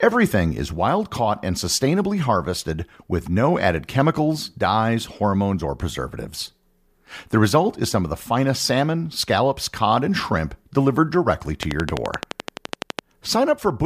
Everything is wild caught and sustainably harvested with no added chemicals, dyes, hormones, or preservatives. The result is some of the finest salmon, scallops, cod, and shrimp delivered directly to your door. Sign up for